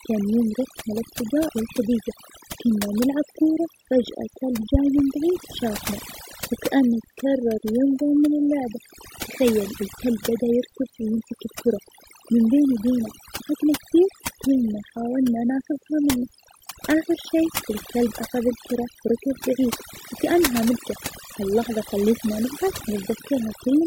الحال, بالذات اللهجة النجدية السعودية, يا سلام! بعد عندي فكرة عن الإنجليزي, أقدر أفهم وأسولف فيها شوية مو كثير, لذلك حاولت اتعلم أسباني, لكني مو قوي فيها كمان, أحب أسمع لغات مختلفة, واتعلم مهارات, واللغات هذي تثير اهتمامي وتلفت انتباهي